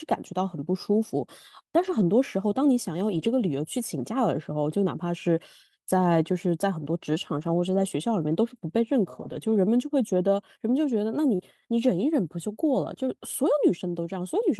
感觉到很不舒服。但是很多时候，当你想要以这个理由去请假的时候，就哪怕是在就是在很多职场上或者在学校里面，都是不被认可的。就人们就会觉得，人们就觉得，那你你忍一忍不就过了？就是所有女生都这样，所有女生